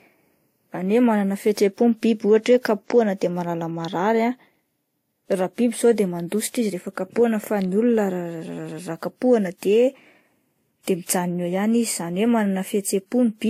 izany hoe manana fihetseham-po ny biby ohatra hoe kapohina de mahalala marary ah, raha biby izao de mandositra izy rehefa kapohina fa ny olona rah-raha kapohina de mijanona eo ihany izy izany hoe manana fihetseham-po ny